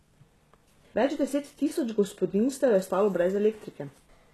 Več deset tisoč gospodinjstev je ostalo brez elektrike.